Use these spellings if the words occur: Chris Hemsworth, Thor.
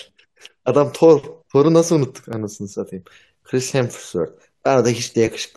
Adam Thor. Thor'u nasıl unuttuk anasını satayım. Chris Hemsworth. Bana da hiç de yakışıklı